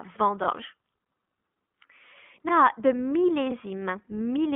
vendange. Now, the millésime.